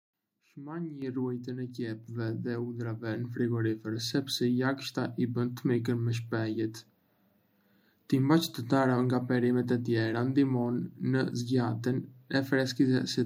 Shmangni ruajtjen e qepëve dhe hudhrave në frigorifer, sepse lagështia i bën të myken më shpejt. T'i mbash të ndara nga perimet e tjera ndihmon në zgjatjen e freskisë së